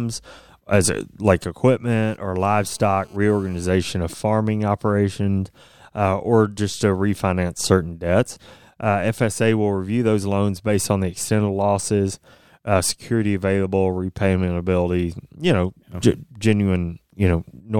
as a, like equipment or livestock, reorganization of farming operations, uh, or just to refinance certain debts. Uh, FSA will review those loans based on the extent of losses, uh, security available, repayment ability, you know, g- genuine, you know, normal